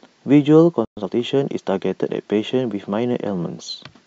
virtual consultation is targeted at patients with minor ailments